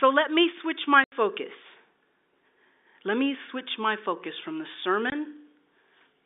let me switch my focus. Let me switch my focus from the sermon